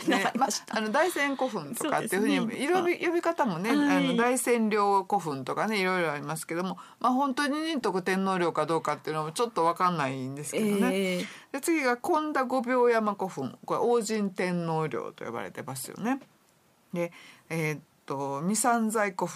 ね、まああの大仙古墳とかっていうふうにいろい呼び方もね、はい、あの大仙陵古墳とかねいろいろありますけども、まあ本当に仁徳天皇陵かどうかっていうのもちょっとわかんないんですけどね。えー、で次が近田五秒山古墳、これ王神天皇陵と呼ばれてますよね。で、えーと未散財古